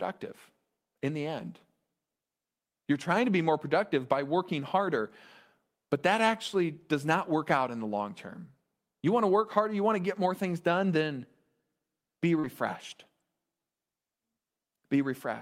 productive in the end. You're trying to be more productive by working harder, but that actually does not work out in the long term. You want to work harder, you want to get more things done, then be refreshed. Be refreshed.